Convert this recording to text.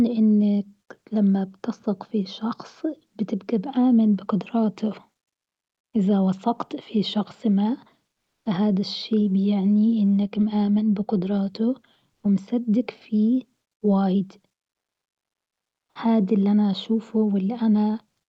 أنك لما بتثق في شخص بتبقى بامن بقدراته، إذا وثقت في شخص ما فهدا الشيء بيعني إنك مآمن بقدراته ومصدق فيه واجد هاد اللي أنا أشوفه واللي أنا